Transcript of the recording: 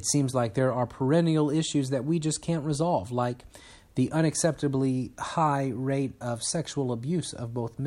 seems like there are perennial issues that we just can't resolve, like the unacceptably high rate of sexual abuse of both